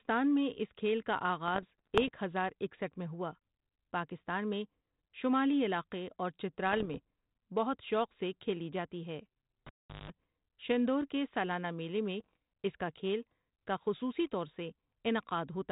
انگلستان میں اس کھیل کا آغاز ایک ہزار اکسٹھ میں ہوا پاکستان میں شمالی علاقے اور چترال میں بہت شوق سے کھیلی جاتی ہے شندور کے سالانہ میلے میں اس کا کھیل کا خصوصی طور سے انعقاد ہوتا